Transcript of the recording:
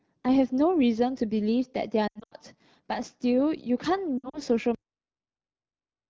I have no reason to believe that they are not but still you can't know social